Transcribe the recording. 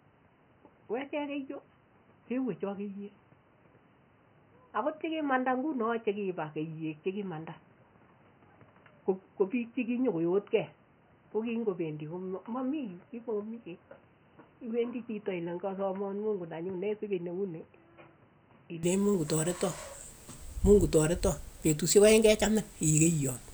We chek keiyo, keue choo keiyek, akot chi kimanda ng'uno che ki pa keiyek che ki manda ko- ko piik chikinyokoyoot kei, koking'opendi kom mamii kimokomii kei, iwendi chito ile ng'asaman mungu nenyu, nesich kiiy neuni ileechi mungu tareto, mungu tareto petushek aeng' kechamin ii keiyoot,